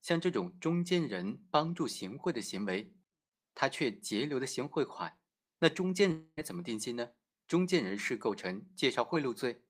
像这种中间人帮助行贿的行为，他却截留的行贿款，那中间怎么定性呢？中间人是构成介绍贿赂罪，